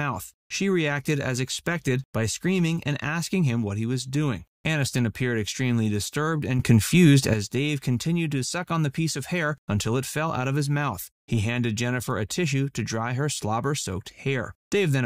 mouth. She reacted as expected by screaming and asking him what he was doing. Aniston appeared extremely disturbed and confused as Dave continued to suck on the piece of hair until it fell out of his mouth. He handed Jennifer a tissue to dry her slobber soaked hair. Dave then